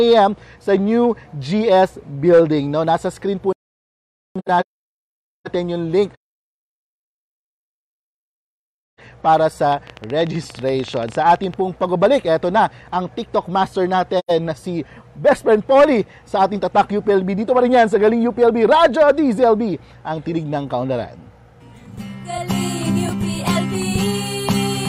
a.m. sa new GS building. No, nasa screen po natin yung link para sa registration. Sa atin pong pagbabalik, eto na ang TikTok master natin na si Best Friend Polly sa ating Tatak UPLB. Dito pa rin yan sa Galing UPLB, Raja DZLB, ang tinig ng kaunlaran. Galing UPLB